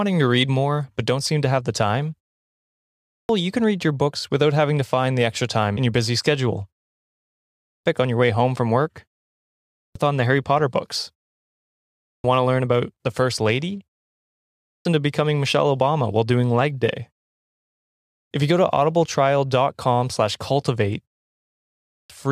wanting to read more, but don't seem to have the time? you can read your books without having to find the extra time in your busy schedule. traffic on your way home from work? Why marathon the Harry Potter books? want to learn about the First Lady? listen to Becoming Michelle Obama while doing leg day. if you go to audibletrial.com slash cultivate, free